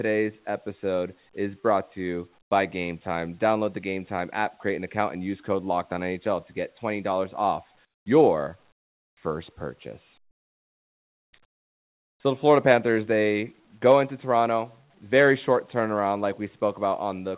today's episode is brought to you by Game Time. Download the Game Time app, create an account, and use code Locked On NHL to get twenty dollars off your first purchase. So the Florida Panthers they go into Toronto. Very short turnaround, like we spoke about on the